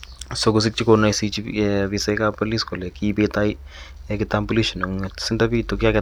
sigosirchi konoisechi obisaek ab polis kole kiibeet kitambulisho nengunget sindobitu kii